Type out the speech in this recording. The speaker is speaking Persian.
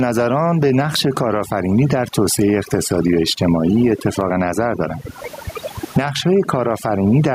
نظران به نقش کارآفرینی در توسعه اقتصادی و اجتماعی اتفاق نظر دارند. نقش های کارآفرینی در